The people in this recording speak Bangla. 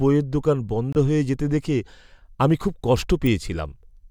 বইয়ের দোকান বন্ধ হয়ে যেতে দেখে আমি খুব কষ্ট পেয়েছিলাম।